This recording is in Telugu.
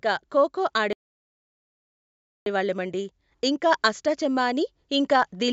ఇంకా ఖోఖో ఆడేవాళ్ళమండి, ఇంకా అష్టాచమ్మా అని ఇంకా ది లూడో ఎక్కువ ఆడేవాళ్ళం.